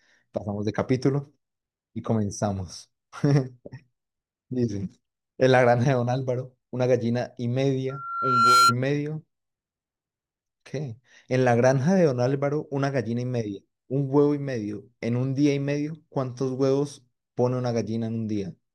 Pasamos de capítulo y comenzamos. Dice, en la granja de Don Álvaro, una gallina y media, un huevo y medio. ¿Qué? En la granja de Don Álvaro, una gallina y media, un huevo y medio. En un día y medio, ¿cuántos huevos pone una gallina en un día?